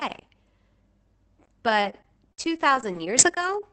way. But 2,000 years ago,